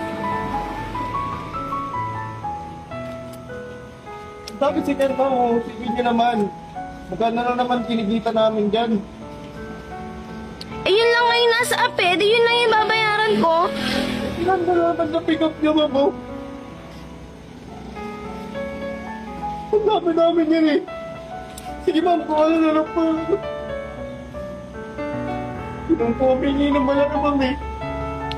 Dami kasi kerma mo. Oh, Sige niya naman. Magkano na naman kinigita namin dyan. Eh, yun lang may nasa app eh. Di yun lang yung babayaran ko. Ilan ba naman pinapick up niya, mamo? Oh? Ang dami namin yun eh. Sige ma'am, kung ano na lang po. Nung po humingi ng malaki ma'am eh.